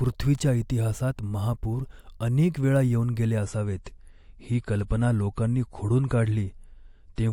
पृथ्वीच्या इतिहासात महापूर अनेक वेळा येऊन गेले असावेत ही कल्पना लोकांनी खोडून काढली तेव्हा